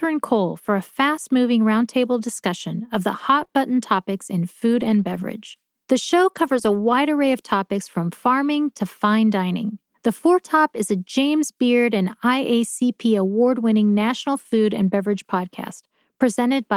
Cole for a fast moving roundtable discussion of the hot button topics in food and beverage. The show covers a wide array of topics from farming to fine dining. The Four Top is a James Beard and IACP award winning national food and beverage podcast presented